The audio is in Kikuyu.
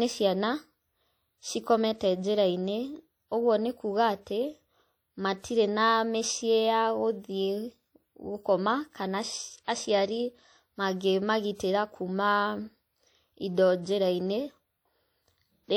nĩ ciana, cikomete njĩrainĩ, ũguo nĩ kuga atĩ, matirĩ na mĩciĩ ya gũthiĩ gũkoma, kana aciari mangĩmagitĩra kuma indo njĩrainĩ.